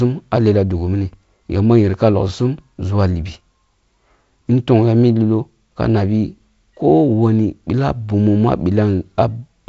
sum a’ lellah ni dugu mini, yamba inyera ka loksisum zuwa libi n’tong yo ami lilo, ka nabi, ko wani ɓilah bumo mu a’ ɓilah